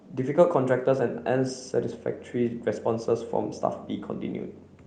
difficult contractors and unsatisfactory responses from Staff B continued